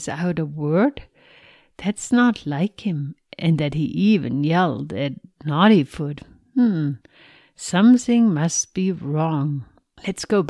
without a word? That's not like him, and that he even yelled at Naughtyfoot. Hmm, something must be wrong. Let's go